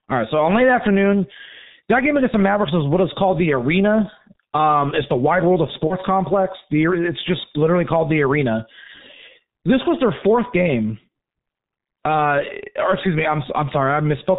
All right, so on late afternoon, that game against the Mavericks is what is called the Arena. Um, it's the Wide World of Sports Complex. The it's just literally called the Arena. This was their fourth game. Uh, or excuse me, I'm I'm sorry, I misspoke